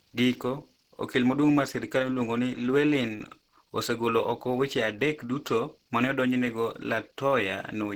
Giko: Okil maduong ' mar sirkal miluongo ni Llewelyn, osegolo oko weche adek duto ma ne odonjnego Latoya